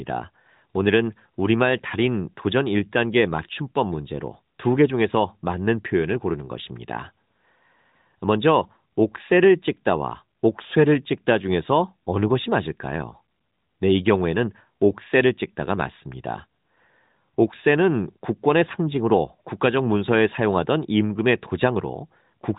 오늘은 우리말 달인 도전 1단계 맞춤법 문제로 두 개 중에서 맞는 표현을 고르는 것입니다. 먼저 옥새를 찍다와 옥쇠를 찍다 중에서 어느 것이 맞을까요? 네, 이 경우에는 옥새를 찍다가 맞습니다. 옥세는 국권의 상징으로 국가적 문서에 사용하던 임금의 도장으로